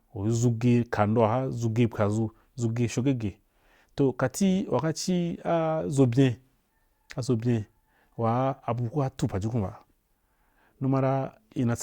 u ri ʒu ge ka ndo agara, ʒuge pwad ʒu ʒu ge shongege toh koti waga aʒo byen abu kuka tu pajukun ba numa ra ina